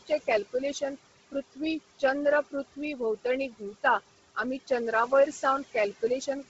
calculation पृथ्वी, चंद्र पृथ्वी भोंवतणी घुंवता आमी चंद्रा वयर सावन कॅल्कुलेशन